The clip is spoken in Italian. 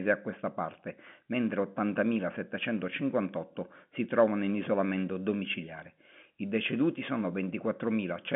a questa parte mentre 80.758 si trovano in isolamento domiciliare. I deceduti sono 24.114.